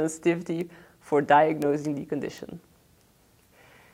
sensitivity for diagnosing the condition.